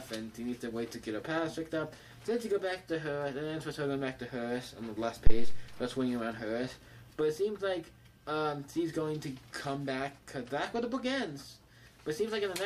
and he needs to wait to get her powers picked up. then to go back to her, and then to her going back to hers on the last page, that's swinging around hers. But it seems like um, she's going to come back, because that's where the book ends. But seems like in the